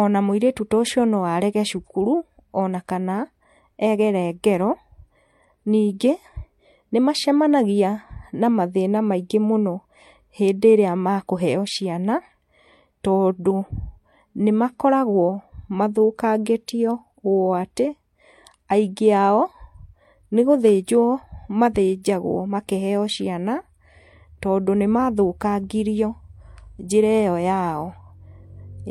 ona mũirĩtu ta ũcio noarege cukuru ona kana egere ngero, ningĩ nĩmacemanagia na mathĩna maingĩ mũno hĩndĩ ĩrĩa mekũheo ciana, tondũ nĩmakoragwo mathũkangĩtio ũũ atĩ aingĩ ao nĩgũthĩnjwo mathĩnjagwo makĩheo ciana, tondũ nĩmathũkangirio njĩra ĩyo yao